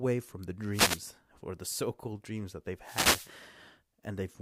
away from the dreams or the so called dreams that they've had and they've